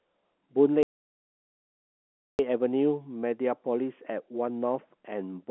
Boon Lay Avenue Mediapolis at One North and